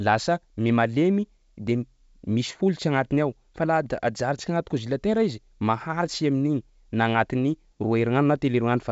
lasa miha-malemy de m- misy holitsy agnatiny ao fa laha ta- ajaritsina agnaty congelatera izy maharitsy i amin'igny na agnatin'ny roa herinany na telo herinany